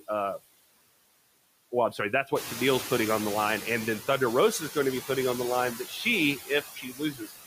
uh well, I'm sorry, that's what Camille's putting on the line. And then Thunder Rosa is going to be putting on the line that she, if she loses,